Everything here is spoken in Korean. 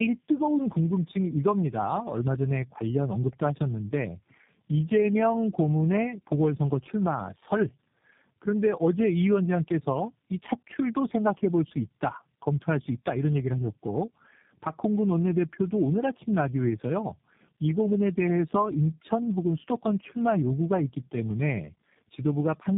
제일 뜨거운 궁금증이 이겁니다. 얼마 전에 관련 언급도 하셨는데 이재명 고문의 보궐선거 출마 설. 그런데 어제 이 위원장께서 이 차출도 생각해 볼 수 있다, 검토할 수 있다 이런 얘기를 하셨고 박홍근 원내대표도 오늘 아침 라디오에서요. 이 고문에 대해서 인천 혹은 수도권 출마 요구가 있기 때문에 지도부가